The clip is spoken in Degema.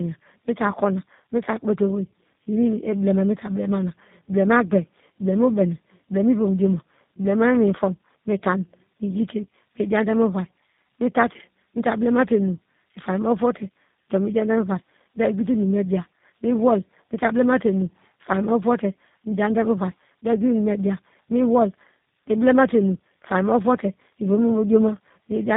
meta kona mita kpeteowei iyin blema meta blema na metate mrblema te enu itamy mu ovowote do miyi dian demo ovuvai meda gidiinu mediya mewol meta blemate enu itany me ovowo meda gidinum nu mediya miwo meta blemate enu itainy me ovowote meda gidi inum nu mediya miwol meblemate enu itainy me ovote iviome modioma mikro diade